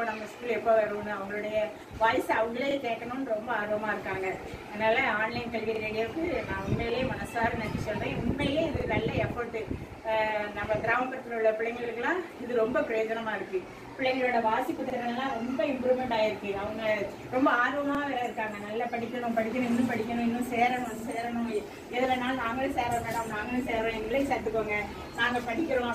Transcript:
நம்ம ஸ்கூல் எப்போ வரும்னு அவங்களுடைய வாய்ஸ் அவங்களே கேட்கணும்னு ரொம்ப ஆர்வமாக இருக்காங்க அதனால் ஆன்லைன் கல்வி ரேடியோவுக்கு நான் உண்மையிலேயே மனசார நன்றி சொல்கிறேன் உண்மையிலே இது நல்ல எஃபர்ட்டு நம்ம கிராமப்புறத்தில் உள்ள பிள்ளைங்களுக்குலாம் இது ரொம்ப பிரயோஜனமாக இருக்குது பிள்ளைங்களோட வாசிப்பு திறன்லாம் ரொம்ப இம்ப்ரூவ்மெண்ட் ஆகிருக்கு அவங்க ரொம்ப ஆர்வமாக வேற இருக்காங்க நல்லா படிக்கணும் படிக்கணும் இன்னும் படிக்கணும் இன்னும் சேரணும் சேரணும் எதுலனால நாங்களும் சேரோம் மேடம் நாங்களும் சேரோம் எங்களையும் சேர்த்துக்கோங்க நாங்கள் படிக்கிறோம்